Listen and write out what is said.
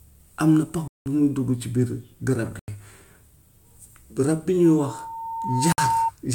am na pax bu muy dugg ci biir garab gi. Rab bi ñuy wax jaxar